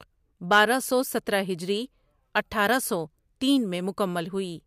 بارہ سو سترہ ہجری اٹھارہ سو تین میں مکمل ہوئی ۔